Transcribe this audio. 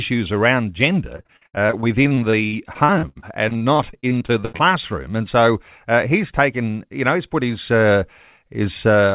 issues around gender uh, within the home and not into the classroom. And so uh, he's taken, you know, he's put his uh, is uh,